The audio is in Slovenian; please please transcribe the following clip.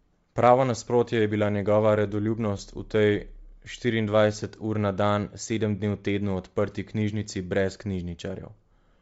Pravo nasprotje je bila njegova redoljubnost v tej štiriindvajset ur na dan, sedem dni v tednu odprti knjižnici brez knjižničarjev.